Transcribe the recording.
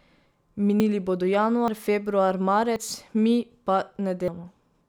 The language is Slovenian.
Minili bodo januar, februar, marec, mi pa ne delamo.